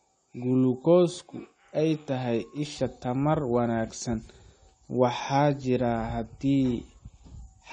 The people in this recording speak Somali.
gulukoosku ay tahay isha tamar wanaagsan, waxaa jira xaddi